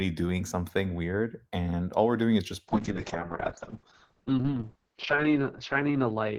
doing something weird and all we're doing is just pointing the camera at them mm-hmm. shining shining a light